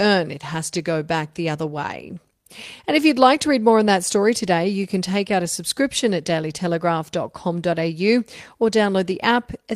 earn. It has to go back the other way. And if you'd like to read more on that story today, you can take out a subscription at dailytelegraph.com.au or download the app at